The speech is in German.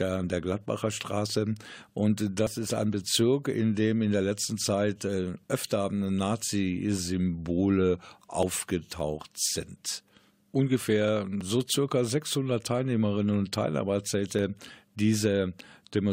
an der Gladbacher Straße und das ist ein Bezirk, in dem in der letzten Zeit äh, öfter Nazi-Symbole aufgetaucht sind ungefähr so circa 600 Teilnehmerinnen und Teilnehmer zählte diese